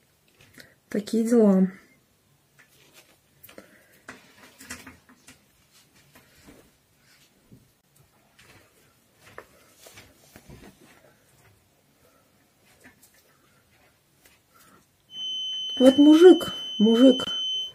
Такие дела. Вот мужик, мужик.